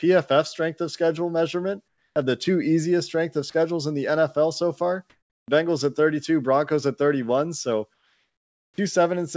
PFF strength of schedule measurement, have the two easiest strength of schedules in the NFL so far. Bengals at 32, Broncos at 31. So, two seven and